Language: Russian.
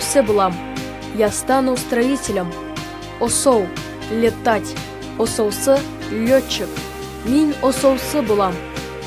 блам. Я стану строителем. Осоу – летать. Осоусе – летчик. Мин осоусе блам.